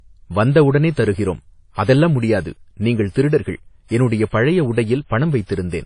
வந்த உடனே தருகிறோம் அதெல்லாம் முடியாது நீங்கள் திருடர்கள் என்னுடைய பழைய உடையில் பணம் வைத்திருந்தேன்.